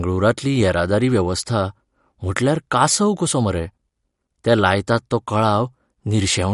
बेंगळूरांतली येरादारी वेवस्था म्हटल्यार कासव कसो मरे. ते लायतात तो कळाव निर्शेवणी